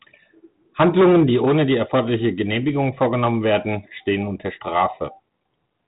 Handlungen, die ohne die erforderliche Genehmigung vorgenommen werden, stehen unter Strafe.